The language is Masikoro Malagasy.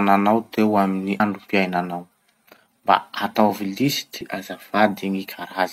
nanananao teo amin'ny androm-piainanao? Mba ataovo lisitry azafady gny karazany.